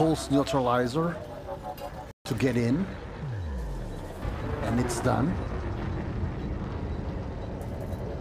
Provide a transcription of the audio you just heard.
pulse neutralizer to get in and it's done